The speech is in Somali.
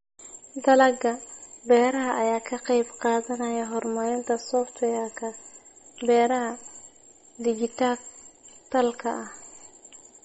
Dalagga beeraha ayaa ka qayb qaadanaya horumarinta software-ka beeraha dhijitaalka ah.